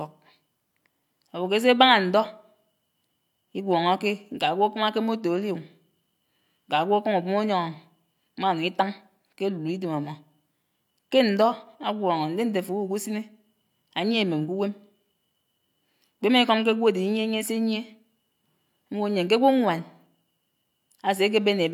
áwó késibáñá ñndó, ígwóñóké ñkó ágwo ákámá k'moto áli ò, ñkó ágwo ákámá ubom-ayoñò, ámánuñ ítáñ ké lulu idem ámó. Ké ñndó ágwóñó ñndé ñnte áfòwukusíné áyié émém k'uwem, mkpímáíkóm kégwodé íyièyíè sèyiè, áñwò ñyien ké ágwoñwan ásekébéné ébé